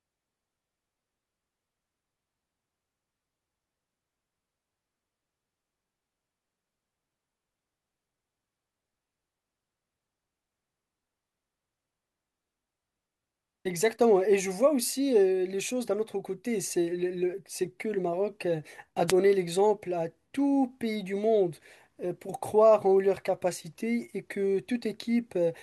Exactement. Et je vois aussi euh, les choses d'un autre côté. C'est le- le- c'est que le Maroc euh, a donné l'exemple à tout pays du monde euh, pour croire en leurs capacités et que toute équipe euh,